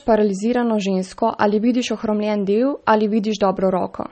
paralizirano žensko, ali vidiš ohromljen del ali vidiš dobro roko?